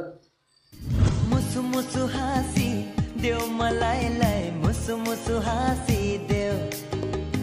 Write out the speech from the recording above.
मुसु मुसु हासी देव मलाई मुसु मुसु हासी देव